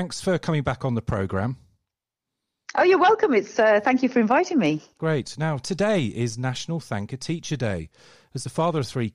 thanks for coming back on the programme. Oh, you're welcome. It's uh, thank you for inviting me. Great. Now, today is National Thank a Teacher Day. As the father of three